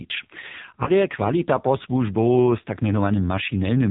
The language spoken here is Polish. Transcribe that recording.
Ale kwalita posłużbo z tak mianowanym maszynelnym